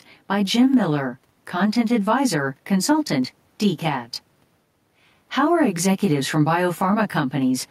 by Jim Miller, content advisor, consultant, DCAT. How are executives from biopharma companies,